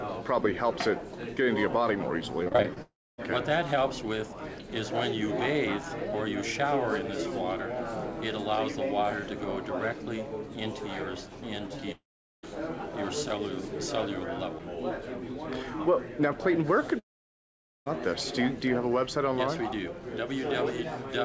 that probably helps it get into your body more easily, right? Right. Okay. What that helps with is when you bathe or you shower in this water, it allows the water to go directly into your into your cellular cellular level. Well, now Clayton, where could about this? Do you, do you have a website online? Yes, we do.